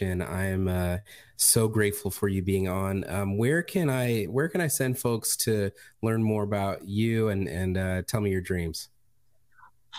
I am uh, so grateful for you being on. Um, where can I where can I send folks to learn more about you and and uh, tell me your dreams?